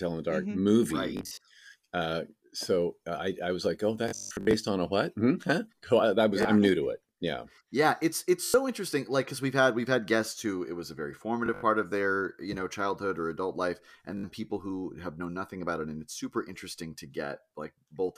Tell in the Dark mm-hmm. movie. Right. Uh, so uh, I, I, was like, oh, that's a, for based on a what? Mm-hmm. Huh? I, that was yeah. I'm new to it yeah yeah it's it's so interesting like because we've had we've had guests who it was a very formative part of their you know childhood or adult life and then people who have known nothing about it and it's super interesting to get like both